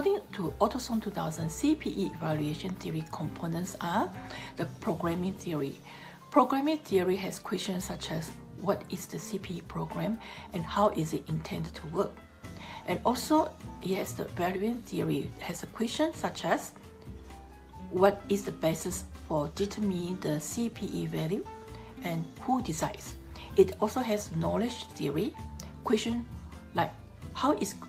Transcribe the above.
to Ottoson 2000 CPE evaluation theory components are the programming theory. Programming theory has questions such as what is the CPE program and how is it intended to work? And also it has the valuing theory has a question such as what is the basis for determining the CPE value and who decides. It also has knowledge theory, question like how is